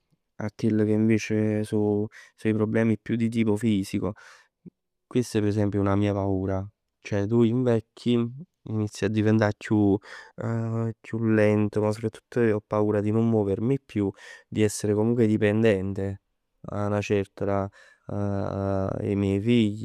a chell che è semp so 'e problem più di tipo fisico. Questo per esempio è una mia paura. Ceh tu invecchi, inizi a diventà chiù, chiù lento. Ma soprattutto ho paura di non muovermi più. Di essere comunque dipendente 'a 'na certa dei miei figli,